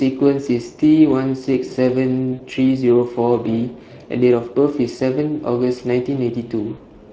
sequence IS T one six seven three Zero four B and Date of birth IS seven August nineteen eighty two